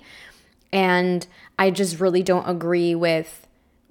and I just really don't agree with